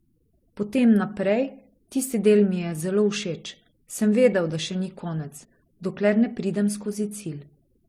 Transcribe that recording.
Potem naprej, tisti del mi je zelo všeč, sem vedel, da še ni konec, dokler ne pridem skozi cilj.